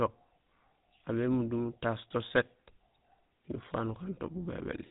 to, wa bémundum utaas to séét nufaak nukaan to bubébéni.